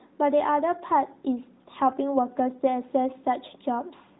but the other part is helping workers to access such jobs